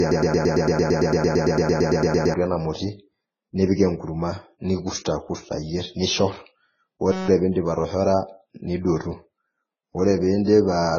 atwa ena moti, nipik enkurma. Nikurt ayierr, nishorr. Ore piindip atoshora nidotu. Ore piindip,